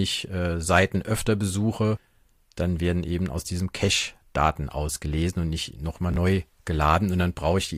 ich äh, Seiten öfter besuche, dann werden eben aus diesem Cache Daten ausgelesen und nicht nochmal neu geladen und dann brauche ich die